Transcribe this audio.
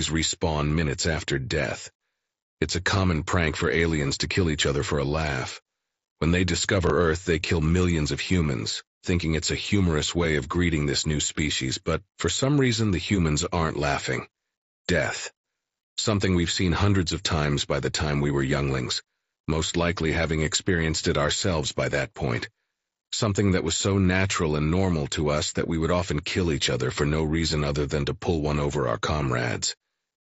respawn minutes after death. It's a common prank for aliens to kill each other for a laugh. When they discover Earth, they kill millions of humans, thinking it's a humorous way of greeting this new species, but for some reason the humans aren't laughing. Death. Something we've seen hundreds of times by the time we were younglings, most likely having experienced it ourselves by that point. Something that was so natural and normal to us that we would often kill each other for no reason other than to pull one over our comrades.